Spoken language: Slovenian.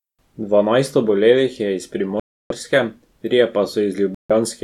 Dvanajst obolelih je iz primorske, trije pa so iz ljubljanske